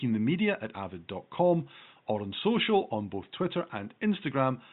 makingthemedia at avid.com or on social on both Twitter and Instagram.